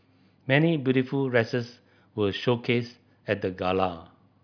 many beautiful dresses were showcased at the gala